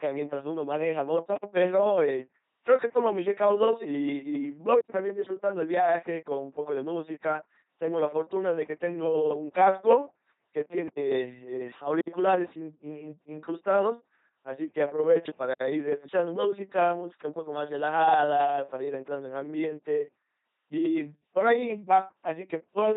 mientras uno maneja moto, pero eh, creo que tomo mis recaudos y, y voy también disfrutando el viaje con un poco de música. Tengo la fortuna de que tengo un casco que tiene eh, auriculares in- in- incrustados, así que aprovecho para ir escuchando música, música un poco más relajada, para ir entrando en ambiente. Y por ahí va, así que puede